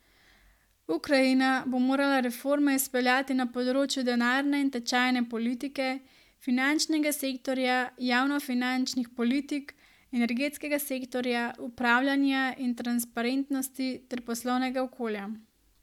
Ukrajina bo morala reforme izpeljati na področju denarne in tečajne politike, finančnega sektorja, javnofinančnih politik, energetskega sektorja, upravljanja in transparentnosti ter poslovnega okolja.